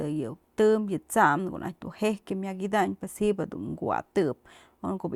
yë tëm yë t'sam në ko'o naj dun jeyk je myëk ydanyë pues jibë jedun kuwatëp, o në ko'o